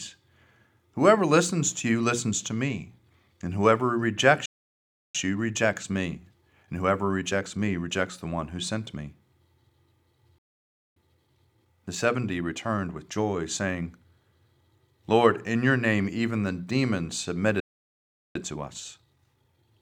Whoever listens to you listens to me, and whoever rejects you rejects me, and whoever rejects me rejects the one who sent me. The seventy returned with joy, saying, Lord, in your name even the demons submitted to us.